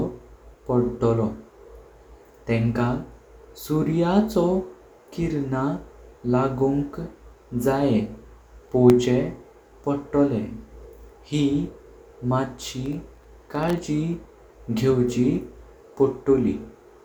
पडतोलो। तेंका सुर्याचो किरणा लागोंक जायें पोवचे पडतोले ही मैचें कालजी घेवची पडतोली।